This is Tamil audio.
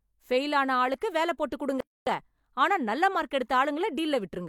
ஃபெயில் ஆன ஆளுக்கு வேல போட்டு குடுங்க, ஆனா நல்ல மார்க் எடுத்த ஆளுங்கள டீல்ல விட்ருங்க.